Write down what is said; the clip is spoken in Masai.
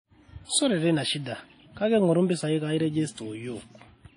sore teina shida kake ngoru mpesa kaai nairegister oyiok